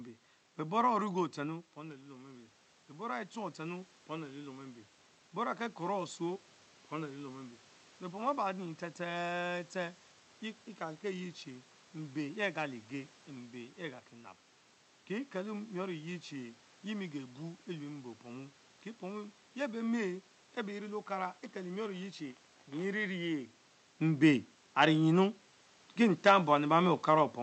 mbe beh bora orugo ochenu bom neh leliloun embe, beh bora etchong ofchenu pomle lee lewurr mbe, bora Kekoroh osuoh pomle lie lom embe; bepom ebamy tse tse tse ekalkiyie chie mbe yieh galigee mbe yeah garkie. nalb, Kiekelo mion exicchie emigebun elue mbe obomu, yieh beh meh abey ne le Okara ekelo mior Eyee chie yie erienich mbe ave nyinanf Kie ntang buan ebamie Okara opomu.